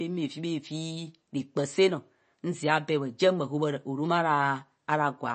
bem bhevi bhevi rekpa sen nzia be bhajian bha hobhara orom ara ara gwa.